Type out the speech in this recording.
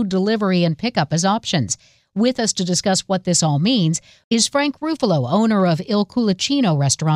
delivery and pickup as options. With us to discuss what this all means is Frank Ruffalo, owner of Il Culaccino restaurant